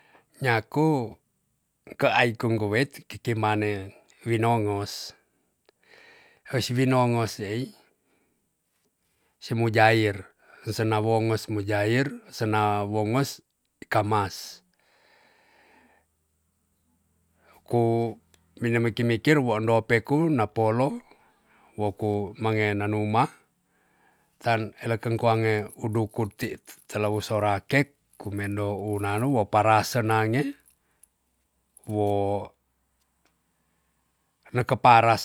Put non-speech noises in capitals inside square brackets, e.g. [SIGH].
Nyaku keai kungkuweit kiki mane winongos. es winongos ye ei semujair, senawongos mujair senangowos ikang mas. ku winemikir mikir woondope ku napolo woku mange nanuma, tan eleken kwa nge [NOISE] udukut ti telesorakek [NOISE] kumendo unanu wo paresenange wok nekeparas